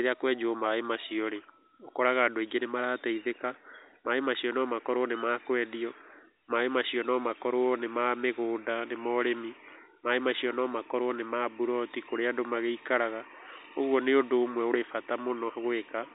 rĩrĩa kwenjũo maĩ macio rĩ, ũkoraga andũ aingĩ nĩ marateithĩka. Maĩ macio no makorũo nĩ makwendio, maĩ macio no makorũo nĩ ma mĩgũnda kana nĩ ma ũrĩmi, maĩ macio no makorũo nĩ ma mburoti kũrĩa andũ magĩikaraga. Ũguo nĩ ũndũ ũmwe ũrĩ bata gwĩka,